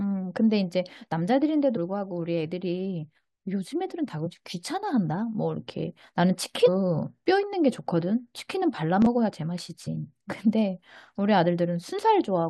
음, 근데 이제 남자들인데도 불구하고 우리 애들이 요즘 애들은 다 그런지 귀찮아한다? 뭐, 이렇게. 나는 치킨을 먹어도 뼈 있는 게 좋거든? 치킨은 발라 먹어야 제맛이지. 근데 우리 아들들은 순살 좋아하고